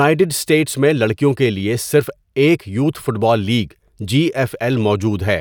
United States میں لڑکیوں کے لیے صرف ایک youth football league, G F L, موجود ہے۔